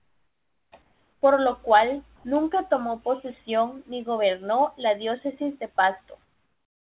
Por lo cual nunca tomo posesión ni gobernó la diócesis de Pasto.